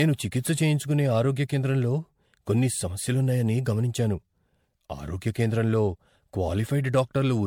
నేను చికిత్స చేయించుకునే ఆరోగ్య కేంద్రంలో కొన్ని సమస్యలున్నాయని గమనించాను. ఆరోగ్య కేంద్రంలో క్వాలిఫైడ్ డాక్టర్లు